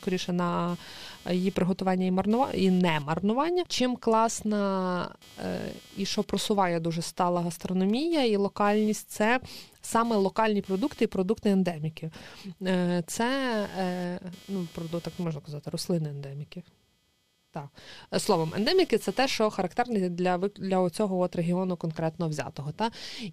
скоріше на е, її приготування і марнування і не марнування. Чим класна е, і що просуває дуже стала гастрономія і локальність це саме локальні продукти і продукти ендеміки. Це ну, про так не можна казати, рослини ендеміки. Так, словом, ендеміки це те, що характерне для для цього от регіону конкретно взятого. Та?